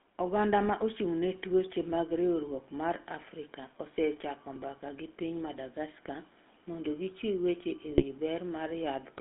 Oganda ma ochung' ne twoche mag Riwruok mar Afrika osechako mbaka gi piny Madagascar mondo gichiw weche ewi ber mar yadh